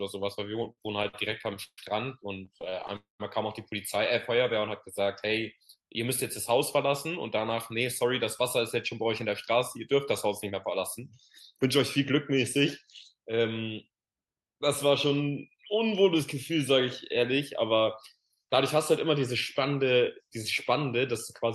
oder sowas, weil wir wohnen halt direkt am Strand und äh, einmal kam auch die Polizei, äh, Feuerwehr und hat gesagt, hey, ihr müsst jetzt das Haus verlassen und danach, nee, sorry, das Wasser ist jetzt schon bei euch in der Straße, ihr dürft das Haus nicht mehr verlassen. Wünsche euch viel Glück mäßig. Ähm, das war schon ein unwohles Gefühl, sage ich ehrlich, aber dadurch hast du halt immer diese spannende, dieses Spannende, dass du quasi